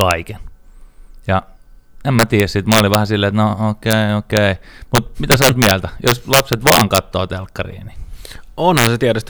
kaiken. Ja en mä tiedä, sit mä olin vähän silleen, että no okei, okay, okei. Okay. Mutta mitä sä oot mieltä, jos lapset vaan katsoo telkkariin? Niin... Onhan se tietysti